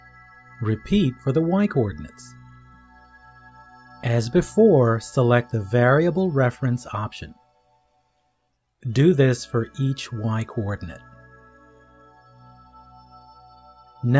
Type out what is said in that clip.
Repeat for the y coordinates. As before, select the Variable Reference option. Do this for each y coordinate.